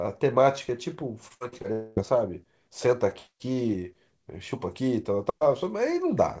a temática é tipo funk carioca, sabe? Senta aqui, chupa aqui, tal, tal, tal. Aí não dá,